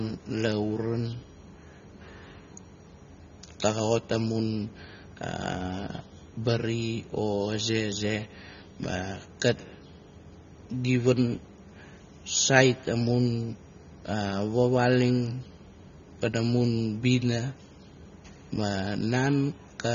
lau an. Kaxoxot amun ban, o ze. ze. ma kat giving sait amun va waalina pana mun bina. Ma naan